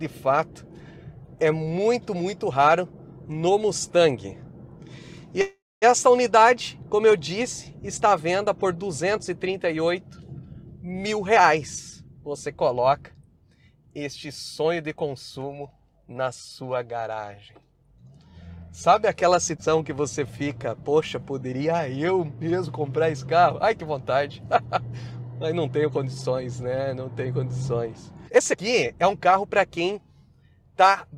de fato, é muito, muito raro no Mustang. E essa unidade, como eu disse, está à venda por 238 mil reais. Você coloca este sonho de consumo na sua garagem. Sabe aquela situação que você fica, poxa, poderia eu mesmo comprar esse carro? Ai, que vontade. Mas não tenho condições, né? Não tenho condições. Esse aqui é um carro para quem tá